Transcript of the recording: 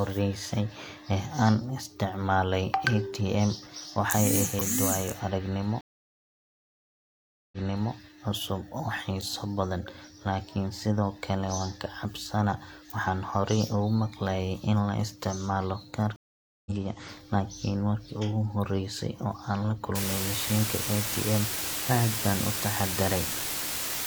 horreysay ee aan isticmaalay ATM. Waxay ahayd waayo-aragnimo cusub oo xiiso badan, laakiin sidoo kale waan ka cabsanaa. Waxaan horay uga maqlaayey in la isticmaalo kaarka bangiga, laakiin markii ugu horreysay oo aan la kulmay mishiinka ATM, aad baan u taxaddaray.